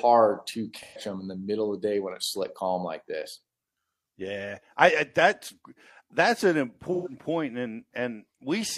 hard to catch them in the middle of the day when it's slick calm like this. Yeah, I, I that's that's an important point, and and we see